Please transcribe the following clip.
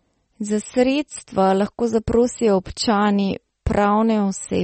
Za sredstva lahko zaprosijo občani, pravne osebe